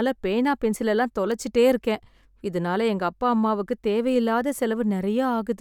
பேனா, பென்சிலெல்லாம் தொலைச்சிட்டே இருக்கேன். இதனால எங்கப்பா அம்மாவுக்குத் தேவையில்லாத செலவு நெறைய ஆகுது.